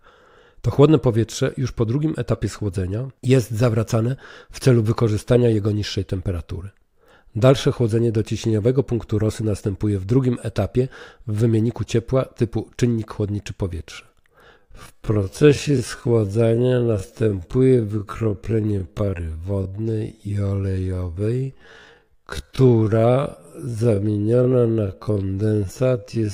To chłodne powietrze już po drugim etapie schłodzenia jest zawracane w celu wykorzystania jego niższej temperatury. Dalsze chłodzenie do ciśnieniowego punktu rosy następuje w drugim etapie w wymienniku ciepła typu czynnik chłodniczy powietrze. W procesie schładzania następuje wykroplenie pary wodnej i olejowej, która zamieniona na kondensat